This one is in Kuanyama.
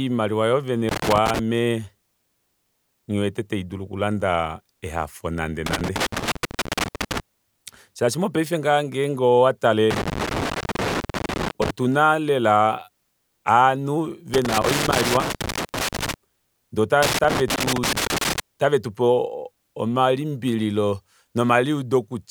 iimaliwa yoo vene kwaame nghiwete taidulu okulanda ehafo nande nande shashi mopaife ngaha ngenge owatale otuna lela ovanhu vena oimaliwa ndee otavetu otavetupe omalimbililo nomaliudo kutya